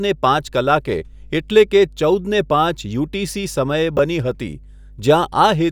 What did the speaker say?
પાંચ કલાકે એટલે કે ચૌદને પાંચ યુટીસી સમયે બની હતી, જ્યાં આ